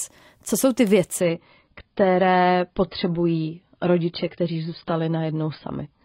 co jsou ty věci, které potřebují rodiče, kteří zůstali najednou sami?